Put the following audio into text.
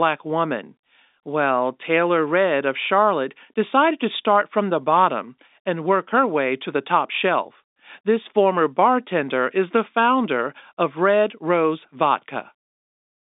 black woman. Well, Taylor Red of Charlotte decided to start from the bottom and work her way to the top shelf. This former bartender is the founder of Red Rose Vodka.